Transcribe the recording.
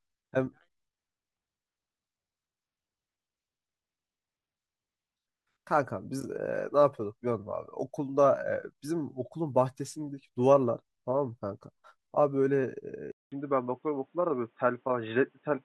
hem kanka biz e, ne yapıyorduk biliyor musun abi? Okulda e, bizim okulun bahçesindeki duvarlar tamam mı kanka? Abi öyle e, şimdi ben bakıyorum okullarda böyle tel falan jiletli tel